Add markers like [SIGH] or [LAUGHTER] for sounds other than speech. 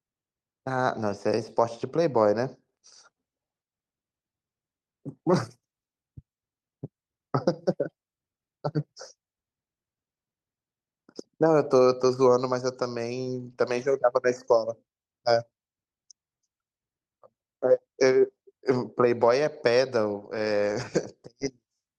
Ah, não, isso é esporte de playboy, né? Não, eu tô, eu tô zoando, mas eu também, também jogava na escola. É, é, eu- eu- playboy é pedal, é... [LAUGHS]